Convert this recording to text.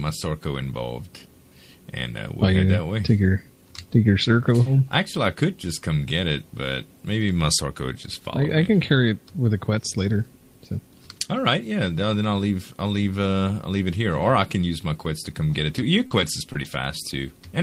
my Sarco involved, and uh, we'll oh, head yeah, that way. Take your your circle. Actually, I could just come get it, but maybe my circle would just follow. I, I can carry it with a Quetz later. So. All right, yeah. Then I'll leave. I'll leave. Uh, I'll leave it here, or I can use my Quetz to come get it too. Your Quetz is pretty fast too, and